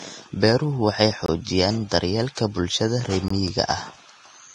Beeruhu waxay xoojiyaan daryeelka bulshada reer miyiga ah.